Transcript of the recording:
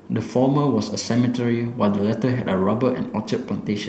the former was a cemetery while the latter had rubber and orchard plantation